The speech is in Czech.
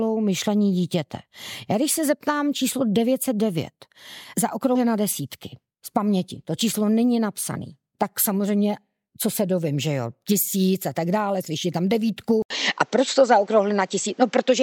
myšlení dítěte. Já když se zeptám číslo 909, zaokrouhle na desítky, z paměti, to číslo není napsaný, tak samozřejmě co se dovím, že jo, tisíc a tak dále, slyší tam devítku a proč to zaokrouhli na tisíc? No, protože